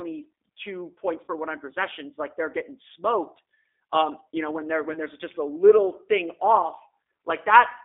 122 points per 100 possessions. Like they're getting smoked. Um, you know, when there when there's just a little thing off, like that,